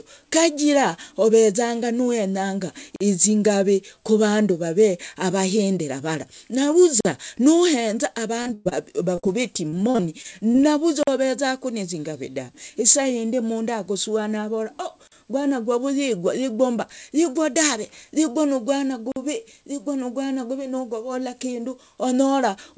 kajira ovezanga nuwenyanga zingavi kuvandu vaveee. vave avahindira navuza nohenza avandu vakuviti mmoni. navuza ovezaku nizingavi dave. saindi umundu akusuhana avora oh gwana gwavuyigwo mba. yigwo dave. yigwo nugwana uguvi nogovola onyora